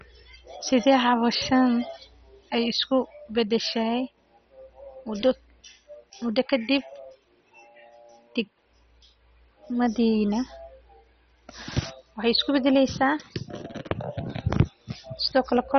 Sidee howshan aay isku badashe muda kadib dwgmadiina waxeey isku badaleysa in